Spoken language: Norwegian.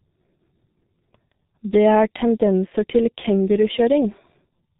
- Det er tendenser til "kengurukjøring".